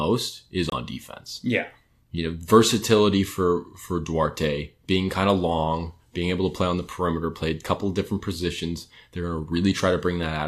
most is on defense. Yeah. You know, versatility for, for Duarte, being kind of long, being able to play on the perimeter, played a couple different positions. They're going to really try to bring that out